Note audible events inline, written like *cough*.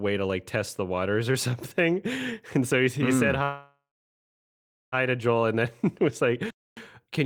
way to like test the waters or *laughs* something. And so he, he mm. said hi to Joel and then *laughs* was like, "Can